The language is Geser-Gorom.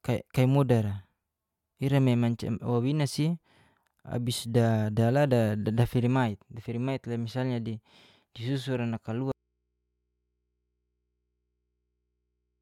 kai kai modar a, ira me mancia wawina si abis da da la da da firimait da firimait le misalnya di di susu ra nakaluar dabail